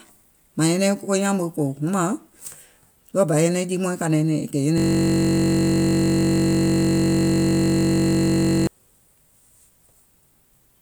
è nyɛnɛŋ ko nyaȧŋ muìŋ humààŋ, ɗɔɔ bà è nyɛnɛŋ jii mɔɛ̀ŋ è kè nyɛnɛŋ